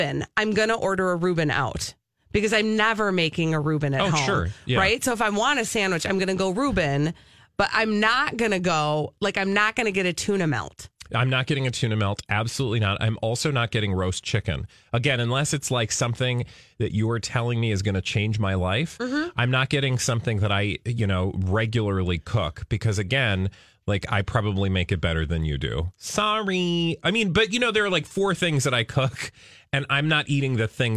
I'm going to order a Reuben out because I'm never making a Reuben at oh, home. Sure. Yeah. Right. So if I want a sandwich, I'm going to go Reuben, but I'm not going to go, like, I'm not going to get a tuna melt. I'm not getting a tuna melt. Absolutely not. I'm also not getting roast chicken. Again, unless it's like something that you are telling me is going to change my life, mm-hmm. I'm not getting something that I, you know, regularly cook because again, like I probably make it better than you do. Sorry. I mean, but you know, there are like four things that I cook, and I'm not eating the thing